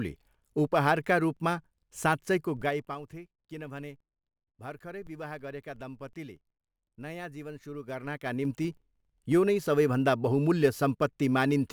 उपहारका रूपमा साँच्चैको गाई पाउँथे किनभने भर्खरै विवाह गरेका दम्पतीले नयाँ जीवन सुरु गर्नाका निम्ति यो नै सबैभन्दा बहुमूल्य सम्पत्ति मानिथ्यो।